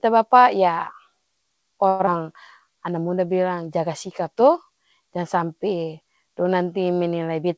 bapa yah orang ana muda bilang jaga sikap to jang sampe dong nanti menilai beta